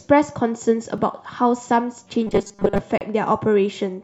expressed concerns about how some changes could affect their operations